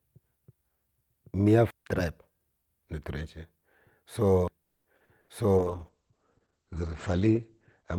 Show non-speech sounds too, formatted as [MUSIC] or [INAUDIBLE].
miya trin so [UNINTELLIGIBLE] fa li amma